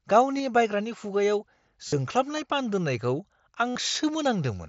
गावनि बायग्रानि खुगायाव जोंख्लाबनाय पान दोननायखौ आं सोमोनांदोंमोन।